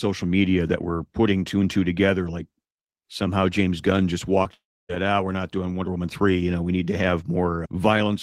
social media that were putting two and two together like somehow James Gunn just walked said, "Ah, oh, we're not doing Wonder Woman three. You know, we need to have more violence